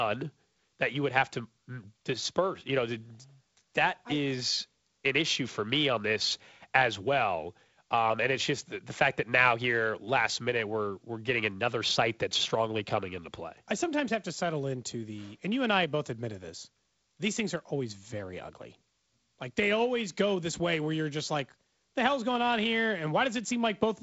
none that you would have to mm, disperse. You know, that is an issue for me on this as well. Um, and it's just the, the, fact that now here last minute we're we're getting another site that's strongly coming into play. I sometimes have to settle into the and you and I both admitted this. These things are always very ugly. Like they always go this way where you're just like the hell's going on here and why does it seem like both of